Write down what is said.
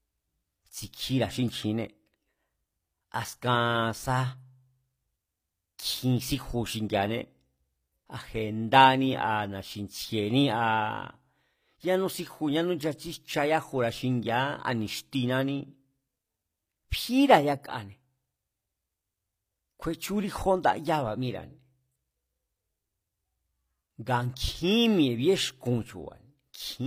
Tsi̱kjíra̱ xínkjiné, askan sá kjin síju xingi̱a̱ané, a̱ jendání, a na̱xi̱ntsji̱e̱ní, aa yanú síju yánú nchatsíjcha yajura̱ xingi̱a̱á, a ni̱xtinání fíra̱ yakane̱, kjuechúrí jó ndayaba̱ míra̱ne̱, nga nkjín mi̱e̱ bíexkun chu̱ba̱, nkjín